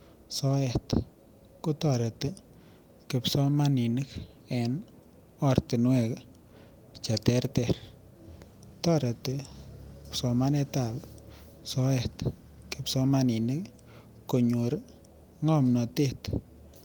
soet kotoreti kipsomaninik en ortinwek Che terter toreti somanet ab soet kipsomaninik konyor ii ngomnatet